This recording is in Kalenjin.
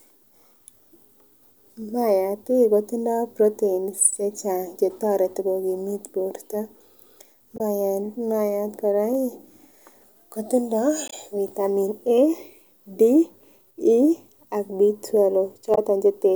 mayat kotindo proteins chechang chetoreti kokimiit borto, mayat koraa kotindo vitamin A, B, E ak B12, choton cheteche